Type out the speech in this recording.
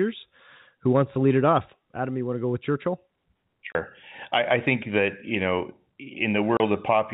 figures. Who wants to lead it off? Adam, you want to go with Churchill? Sure. I, I think that, you know, in the world of populist